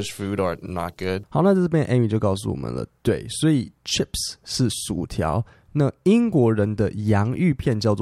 food are not good. 好，那这边 crisps. 就告诉我们了，对，所以 chips 是薯条。那英国人的洋芋片叫做